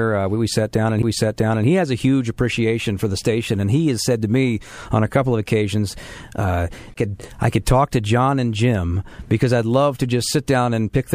uh, we, we, sat down, and he has a huge appreciation for the station. And he has said to me on a couple of occasions, "Do could I could talk to John and Jim because I'd love to just sit down and pick